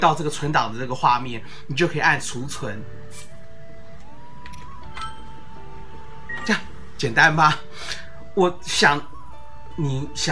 到这个存档的这个画面，你就可以按储存，这样简单吧？我想你想